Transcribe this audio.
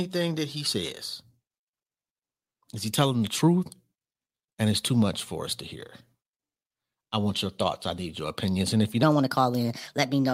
anything that he says? Is he telling the truth? And it's too much for us to hear. I want your thoughts. I need your opinions. And if you don't want to call in, let me know